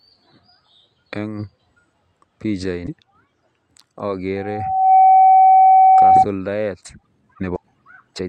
Eng pichaini ogere kasuladaet nebo